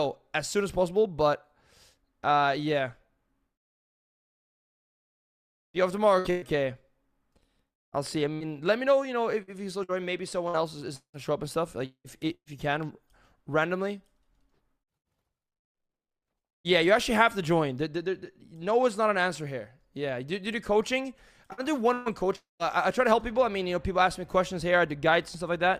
know as soon as possible. But uh yeah. You have tomorrow, okay, okay. I'll see. I mean, let me know. You know, if, if you still join, maybe someone else is, is not gonna show up and stuff. Like if if you can, randomly. Yeah, you actually have to join. The, the, the, no is not an answer here. Yeah, you, you do coaching. I don't do one-on-one coaching, but I, I, try to help people. I mean, you know, people ask me questions here. I do guides and stuff like that.